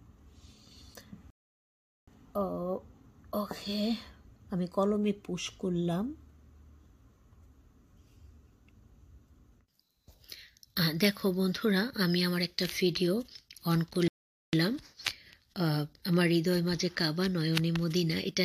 ওকে আমি কলমে পুশ করলাম দেখো বন্ধুরা আমি আমার একটা ভিডিও অন করলাম আমার হৃদয় মাঝে কাবা নয়নে মদিনা এটার